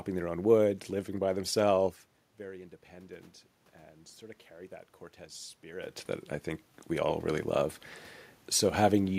their own wood, living by themselves, very independent, and sort of carry that Cortes spirit that I think we all really love. So having